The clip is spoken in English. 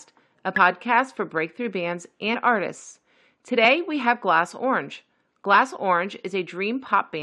a podcast for breakthrough bands and artists. Today we have Glass Orange. Glass Orange is a dream pop